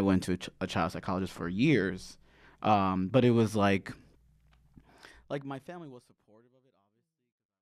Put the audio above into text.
went to a, ch- a child psychologist for years. Um, but it was like like my family was supportive of it obviously because mm-hmm. i